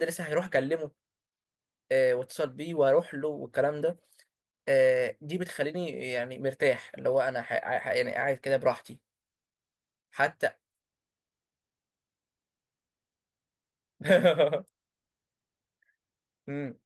لسه هيروح اكلمه آه واتصل بيه واروح له والكلام ده آه، دي بتخليني يعني مرتاح اللي هو انا ح... ح... يعني قاعد كده براحتي حتى مم،